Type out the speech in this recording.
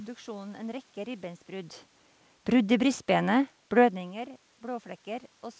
obduksjonen en rekke ribbensbrudd, brudd i brystbenet , blødninger, blåflekker og